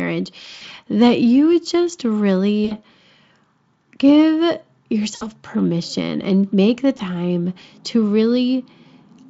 marriage, that you would just really give yourself permission and make the time to really